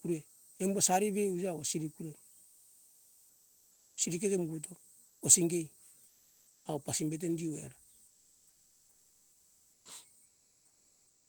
kurue, eumba sari veuja avo siri kurue, siriketo humbuto ongesiei awo pasimbeto hindi eora